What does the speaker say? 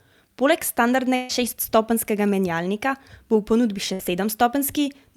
Poleg standardnega šeststopenjskega menjalnika bo v ponudbi še sedemstopenjski